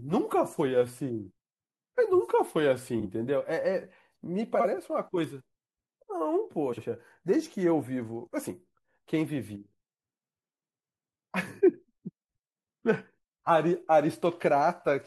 Nunca foi assim. Mas nunca foi assim, entendeu? É, é- me parece uma coisa. Não, poxa. Desde que eu vivo, assim, quem vivia? Ari- aristocrata